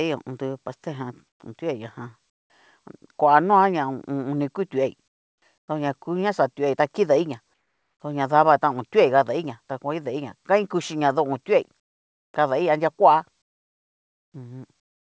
ho o on tu pasteljan otuai ñajan, koa noa ña onikutuai, tuña ku ña xatuai ta kidaiña, tu ña dava ta otuai kadaiña, ta ngua kidaiña kain kuxhiña tu kutuai kadai anria koa u jum.